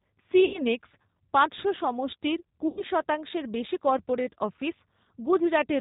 CNX পাঁচশো সমষ্টির কুড়ি শতাংশ এর বেশি কর্পোরেট অফিস গুজরাটে